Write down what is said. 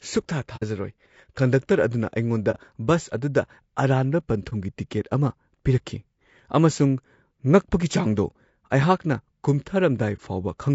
ꯁꯨꯛꯊꯥ-ꯊꯥꯖꯔꯣꯏ ! Conductor ꯑꯗꯨꯅ ꯑꯩꯉꯣꯟꯗ bus ꯑꯗꯨꯗ ꯑꯔꯥꯟꯕ ꯄꯟꯊꯨꯡꯒꯤ ꯇꯤꯀꯦꯠ ꯑꯃ ꯄꯤꯔꯛꯈꯤ, ꯑꯃꯁꯨꯡ ꯉꯛꯄꯒꯤ ꯆꯥꯡꯗꯣ ! ꯑꯩꯍꯥꯛꯅ ꯀꯨꯝꯊꯔꯝꯗꯥꯏ ꯐꯥꯎꯕ